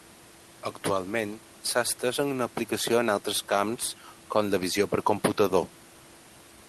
Actualment, s'ha estès en aplicació en altres camps com la visió per computador.